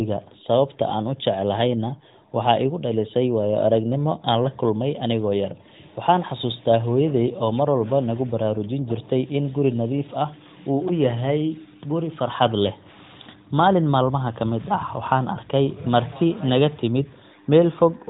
guriga, sababta aan u jeclahayna waxaa igu dhalisay waayo-aragnimo aan la kulmay anigoo yar. Waxaan xasuustaa hooyaday oo mar walba nagu baraarujin jirtay in guri nadiif ah uu yahay guri farxad leh. Maalin maalmaha ka mid ah, waxaan arkay marti naga timid meel fog